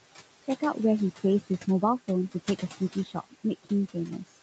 check out where he placed his mobile phone to take a sneaky shot make him famous